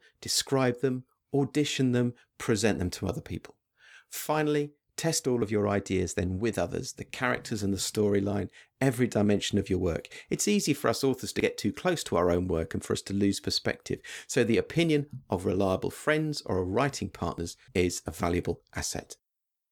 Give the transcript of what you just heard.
describe them, audition them, present them to other people. Finally, Test all of your ideas then with others, the characters and the storyline, every dimension of your work. It's easy for us authors to get too close to our own work and for us to lose perspective. So the opinion of reliable friends or writing partners is a valuable asset.